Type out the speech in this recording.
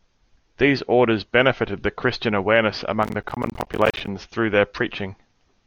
These orders benefited the Christian awareness among the common populations through their preaching.